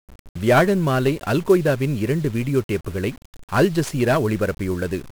வியாழன் மாலை அல் கொய்தாவின் இரண்டு வீடியோ டேப்களை அல் ஜசீரா ஒளிபரப்பியுள்ளது.